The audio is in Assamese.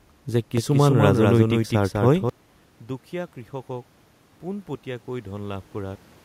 যে কিছুমান ৰাজনৈতিক স্বাৰ্থই দুখীয়া কৃষকক পোনপটীয়াকৈ ধন লাভ কৰাত